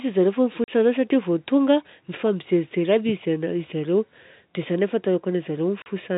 arizareo fa mifosa anahy fa vao tonga aho, nifampijerijery aby arizareo. Dia izay nahafantarako anarizareo mifosa